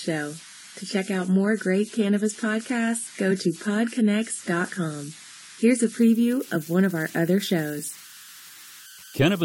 show. To check out more great cannabis podcasts, go to podconx.com. Here's a preview of one of our other shows. Cannabis